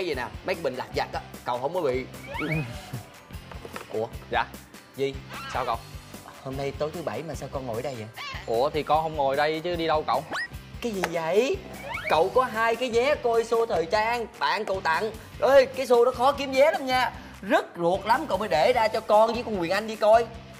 gì nè mấy cái bình lạc giặt á cậu không có bị ủa dạ gì sao cậu hôm nay tối thứ bảy mà sao con ngồi ở đây vậy ủa thì con không ngồi đây chứ đi đâu cậu cái gì vậy cậu có hai cái vé coi show thời trang bạn cậu tặng ơi cái show đó khó kiếm vé lắm nha rất ruột lắm cậu mới để ra cho con với con Huyền Anh đi coi